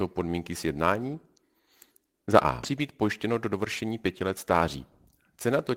podmínky sjednání? Za A. musí být pojištěno do dovršení pěti let stáří. Cena totiž